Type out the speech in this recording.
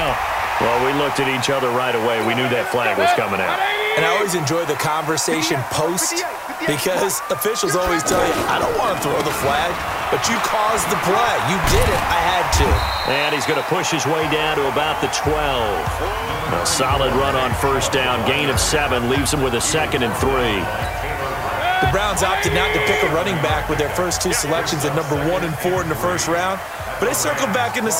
Well, we looked at each other right away. We knew that flag was coming out. And I always enjoy the conversation post because officials always tell you, I don't want to throw the flag, but you caused the play. You did it. I had to. And he's going to push his way down to about the 12. A solid run on first down. Gain of seven leaves him with a second and three. The Browns opted not to pick a running back with their first two selections at number one and four in the first round, but they circled back in the